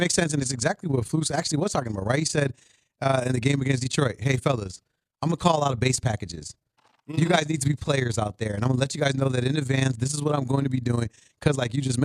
makes sense, and it's exactly what Flus actually was talking about, right? He said uh, in the game against Detroit, "Hey fellas, I'm gonna call out of base packages. Mm-hmm. You guys need to be players out there, and I'm gonna let you guys know that in advance. This is what I'm going to be doing, because like you just